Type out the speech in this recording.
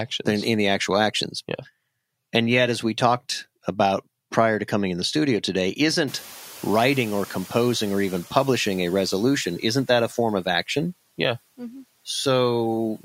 actions. In, in the actual actions. Yeah. And yet, as we talked about prior to coming in the studio today, isn't writing or composing or even publishing a resolution isn't that a form of action? Yeah. Mm-hmm. So